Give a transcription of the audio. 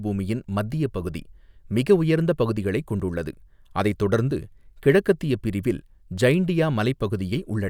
பீடபூமியின் மத்திய பகுதி மிக உயர்ந்த பகுதிகளைக் கொண்டுள்ளது, அதைத் தொடர்ந்து கிழக்கத்திய பிரிவில் ஜைண்டியா மலைப் பகுதியை